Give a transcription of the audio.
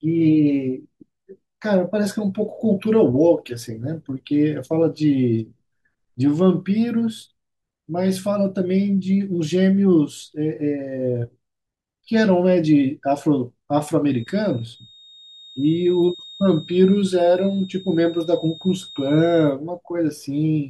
e, cara, parece que é um pouco cultura woke, assim, né? Porque fala de, de vampiros, mas fala também de uns gêmeos eh, eh, que eram, né, de afro, afro-americanos, E os vampiros eram, tipo, membros da Ku Klux Klan, uma coisa assim.